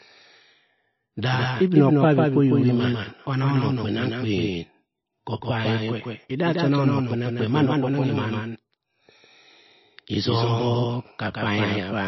da ibinokpabi kwa oyokki manan onangi onong kpenamkpen kor opangi kwe. eden da cha onangionong kpenamkpen mando kwa onangi maan izom mbok ka apangi ka